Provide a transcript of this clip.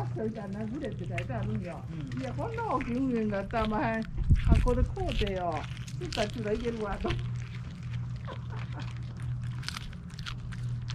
スターみたいなグレって書いてあるんよ。うん、いや、こんな大きい海になったら、お前、あ、これ買うてよ。つったつらいけるわ、と。